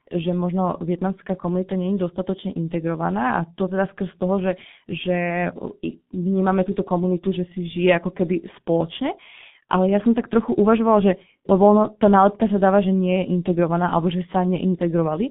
že možno vietnamská komunita nie je dostatočne integrovaná a to teda skrz toho, že, že vnímame túto komunitu, že si žije ako keby spoločne. Ale ja som tak trochu uvažovala, že lebo ono, tá nálepka sa dáva, že nie je integrovaná alebo že sa neintegrovali,